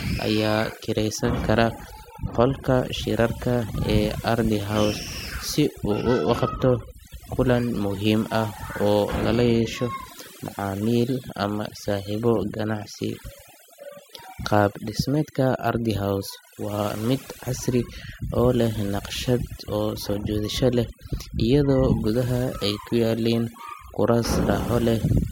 ayaa kiraysan kara qolka shirarka ee Ardi House si uu u qabto kulan muhiim ah oo lala yeesho macaamiil ama saaxiibo ganacsi. Qaab dhismeedka Ardi House waa mid casri ah oo leh naqshad soo jiidasho leh, iyadoo gudaha ay ku yaalliin kuraas raaxo leh,